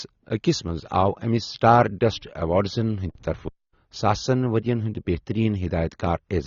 اکھَ ہس منٛز آو أمِس سٕٹار ڈَسٹ ایٚوارڑزن ہِنٛدِ طرفہٕ 'ساسن ؤرِین ہِٗنٛد بہتٔریٖن ہِدایت کار'